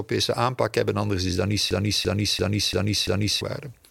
Europese aanpak hebben, anders is dat niet voorwaarde.